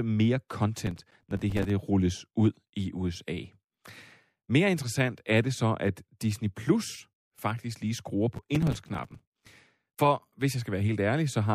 mere content, når det her det rulles ud i USA. Mere interessant er det så, at Disney Plus faktisk lige skruer på indholdsknappen. For hvis jeg skal være helt ærlig, så har